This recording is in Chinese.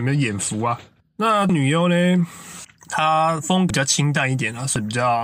有没有眼福啊？那女优呢，她风比较清淡一点啊，算比较